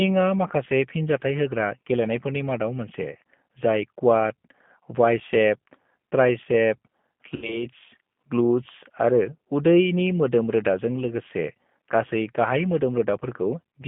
र'इंआ माखासे फिनजाथाय होग्रा गेलेनायफोरनि मादाव मोनसे जाय quad, biceps, triceps, lats, glutes आरो उदैनि मोदोम-रोदाजों लोगोसे गासै गाहाय मोदोम-रोदाफोरखौ